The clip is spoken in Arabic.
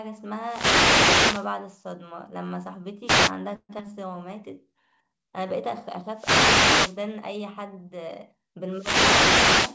حاجة اسمها آه، اضطراب ما بعد الصدمة لما صاحبتي كان عندها كانسر وماتت انا بقيت أخ- اخاف قوي من فقدان اي حد بالمرض ده فاهمه